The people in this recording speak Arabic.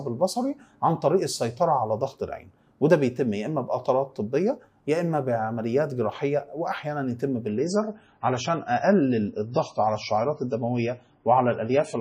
البصري عن طريق السيطره على ضغط العين وده بيتم يا اما باطارات طبيه يا اما بعمليات جراحيه واحيانا يتم بالليزر علشان اقلل الضغط على الشعيرات الدمويه وعلى الالياف